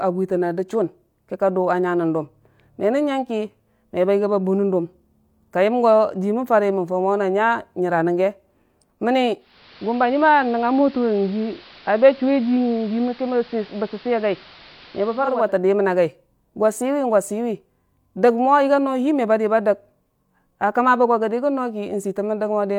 a gwitəna də chuwun, kəka du a nyanən dʊm, mənən nyangki, me ba yəgi a bunən dum, ka yəmgo jiimən fari, mən faumo na ya yəra nən ge, məmmi gu hangəm nəngnga mwotə jiyu, a be chuwe jii ki bə sɨ agai, me bə fare fare go natə dimən na gai, gwa sɨwi, gwa sɨwi dəgmo yəga nui hi me ba yəgi a dəg, a kəmna be go gə yəgi gə no ki n'sitənbe n'dəga jəgi